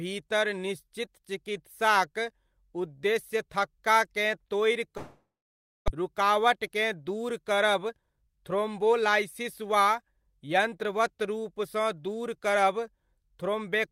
भीतर निश्चित चिकित्साक उद्देश्य थक्काकेँ तोड़ि रुकावटकेँ दूर करब थ्रोम्बोलाइसिस वा यंत्रवत रूपसँ दूर करब